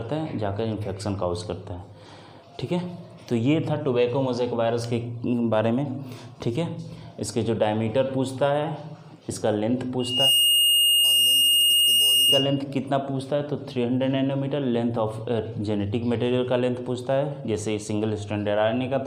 करता है जाकर इन्फेक्शन काउज करता है ठीक है तो ये था टोबैको मोजैक वायरस के बारे में ठीक है इसके जो डायमीटर पूछता है इसका लेंथ पूछता है और लेंथ उसके बॉडी का लेंथ कितना पूछता है तो 300 nanometre length of genetic material का लेंथ पूछता है जैसे सिंगल स्टैंडर्ड आर का